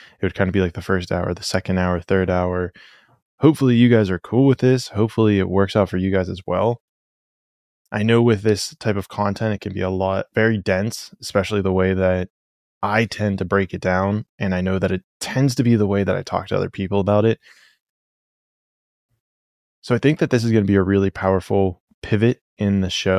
It would kind of be like the first hour, the second hour, third hour. Hopefully, you guys are cool with this. Hopefully, it works out for you guys as well. I know with this type of content, it can be a lot, very dense, especially the way that I tend to break it down. And I know that it tends to be the way that I talk to other people about it. So I think that this is going to be a really powerful pivot in the show.